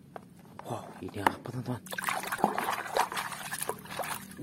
Wow, ini apa teman-teman?